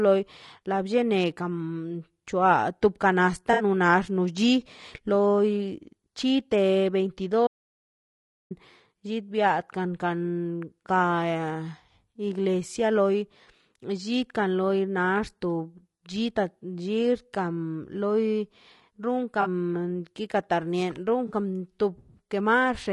loi la bllenekan chua to kanasta nonan axt nochi loi chite be veinti dos lochbia kan kan nia kaia iglesia loi llinkan axto chitan chixta am loi rumnkan kika tarniento runkan tup kemaxe